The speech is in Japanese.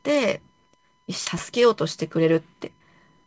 て一生助けようとしてくれるって。